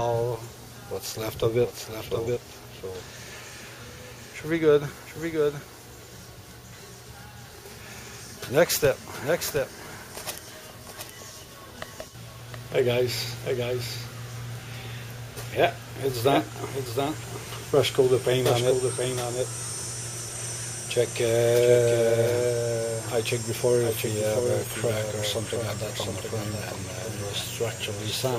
dull what's left of it so should be good next step Hey guys. Yeah, it's done. Fresh coat of paint on it. Check, uh, I checked before if you have a crack or something like that on the frame and uh, it was